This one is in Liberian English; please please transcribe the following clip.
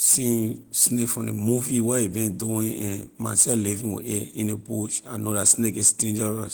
seen snake from ley movie where a been doing and myself living with a in ley bush I know la snake is dangerous